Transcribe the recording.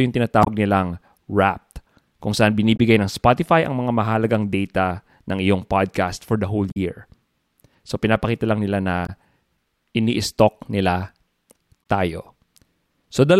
yung tinatawag nilang Wrapped, kung saan binibigay ng Spotify ang mga mahalagang data ng iyong podcast for the whole year. So pinapakita lang nila na ini-stock nila tayo So dalawa